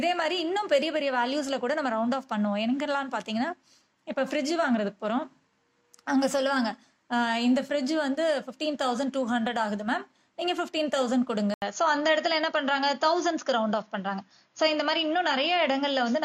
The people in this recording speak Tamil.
இதே மாதிரி இன்னும் பெரிய பெரிய வேல்யூஸில் கூட நம்ம ரவுண்ட் ஆஃப் பண்ணுவோம் எங்கெல்லாம்னு பார்த்தீங்கன்னா இப்போ ஃப்ரிட்ஜ் வாங்குறதுக்கு போகிறோம் அங்கே சொல்லுவாங்க இந்த ஃப்ரிட்ஜ் வந்து ஃபிஃப்டீன் தௌசண்ட் டூ ஹண்ட்ரட் ஆகுது மேம் நீங்கள் ஃபிஃப்டீன் தௌசண்ட் கொடுங்க ஸோ அந்த இடத்துல என்ன பண்ணுறாங்க தௌசண்ட்ஸ்க்கு ரவுண்ட் ஆஃப் பண்ணுறாங்க ஸோ இந்த மாதிரி இன்னும் நிறைய இடங்கள்ல வந்து